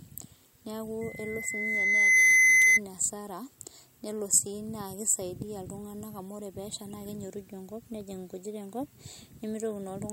naya sii nesha ake enaitobir inkishu tenebo inkaitubulu, tenelo nitu isha